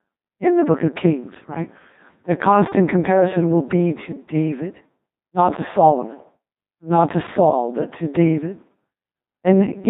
in the book of Kings, right? Their constant comparison will be to David, not to Solomon, not to Saul, but to David. And